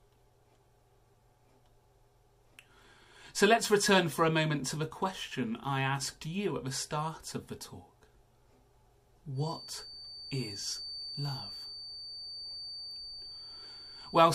So let's return for a moment to the question I asked you at the start of the talk. What is love? Well,